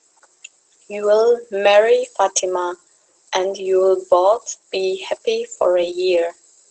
You'll marry Fatima, and you'll both be happy for a year.